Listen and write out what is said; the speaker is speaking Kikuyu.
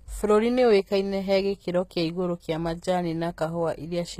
Bũrũri nĩoĩkainĩ he gĩkĩro kĩa igũrũ kĩa manjani na kahũa iria